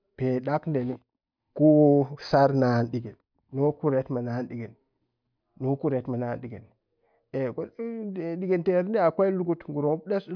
pe ɗaak ɗeeni ku sar naan ɗikɨn, niku kuret mɨ naan, niku kuret mɨ naan ɗikɨn. Pe ɗikɨn terɗe akwai lukut ngurum mop ɗes ɗii